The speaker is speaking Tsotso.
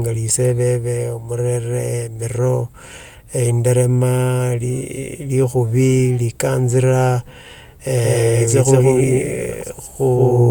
lisebebe no murere, miroo ,inderema ,lii likhubi, likansira ee witsira kholii ee khoo